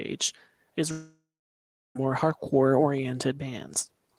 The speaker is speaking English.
is more hardcore oriented bands.